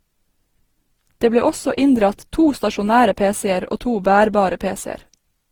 Det ble også inndratt to stasjonære PC-er og to bærbare PC-er.